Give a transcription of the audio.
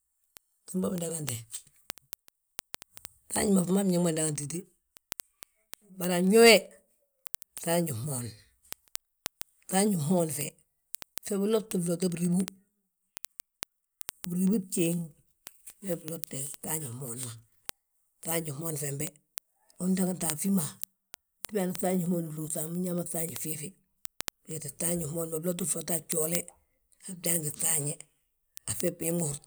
Gima bindagante, fŧafñi ma fmaafi biñaŋ ma ndagante, bari anyo we, fŧafñi fmoon, fŧafñi fmoon fe, fe biloti blote biribú. Biribú bjéŋ wee bilotte fŧafñi fmoon ma. fŧafñi fmoon fembe, undagate a fima, ndi biyaana fŧafñi fmoon fommu, unyaabà fŧafñi fiifi, we wéeti fŧafñi fmoon ma biloti flote a gjoole han fdangí fŧafñe, a feefi biñaŋ ma húrte